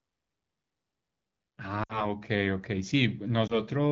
Ah, ok, ok. Sí, nosotros,